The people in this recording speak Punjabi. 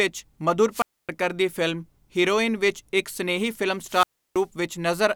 ਵਿੱਚ ਮਧੁਰ ਭੰਡਾਰਕਰ ਦੀ ਫਿਲਮ 'ਹੀਰੋਇਨ' ਵਿੱਚ ਇੱਕ ਸਨੇਹੀ ਫਿਲਮ ਰੂਪ ਵਿੱਚ ਨਜ਼ਰ